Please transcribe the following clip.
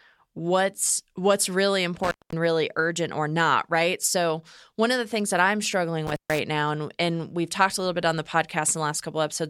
what's what's really important and really urgent or not, right? So one of the things that I'm struggling right now, and and we've talked a little bit on the podcast in the last couple episodes